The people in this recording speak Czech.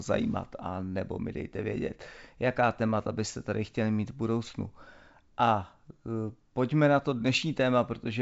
zajímat a nebo mi dejte vědět, jaká témata byste tady chtěli mít v budoucnu. A eh, pojďme na to dnešní téma, protože